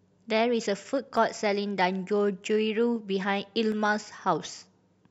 there is a food court selling Dangojiru behind Ilma's house